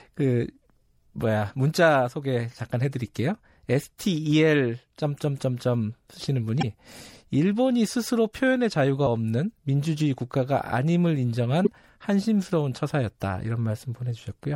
그 뭐야 문자 소개 잠깐 해드릴게요. STEL 점점점점 쓰시는 분이 일본이 스스로 표현의 자유가 없는 민주주의 국가가 아님을 인정한 한심스러운 처사였다 이런 말씀 보내주셨고요.